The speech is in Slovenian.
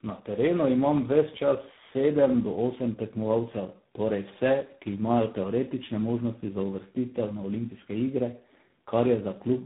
Na terenu imam ves čas sedem do osem tekmovalcev, torej vse, ki imajo teoretične možnosti za uvrstitev na olimpijske igre, kar je za klub